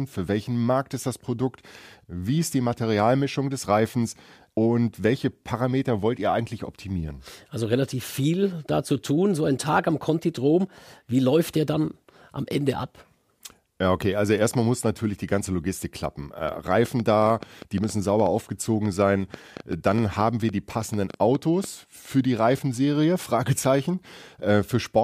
Für welchen Markt ist das Produkt? Wie ist die Materialmischung des Reifens? Und welche Parameter wollt ihr eigentlich optimieren? Also relativ viel dazu tun. So ein Tag am Kontidrom, wie läuft der dann am Ende ab? Ja, okay. Also erstmal muss natürlich die ganze Logistik klappen. Äh, Reifen da, die müssen sauber aufgezogen sein. Äh, dann haben wir die passenden Autos für die Reifenserie, Fragezeichen. Äh, für